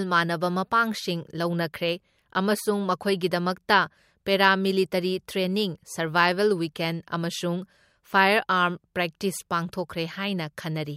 ꯃꯥꯟꯅꯕ ꯃꯄꯥꯡꯁꯤꯡ ꯂꯧꯅꯈ꯭ꯔꯦ ꯑꯃꯁꯨꯡ ꯃꯈꯣꯏꯒꯤꯗꯃꯛꯇ ꯄꯦꯔꯥꯃꯤꯂꯤꯇꯔꯤ ꯇ꯭ꯔꯦꯅꯤꯡ, ꯁꯔꯚꯥꯏꯚꯦꯜ ꯋꯤꯀꯦꯟꯗ ꯑꯃꯁꯨꯡ ꯐꯥꯏꯌꯔꯑꯥꯔꯝ ꯄ꯭ꯔꯦꯛꯇꯤꯁ ꯄꯥꯡꯊꯣꯛꯈ꯭ꯔꯦ ꯍꯥꯏꯅ ꯈꯟꯅꯔꯤ꯫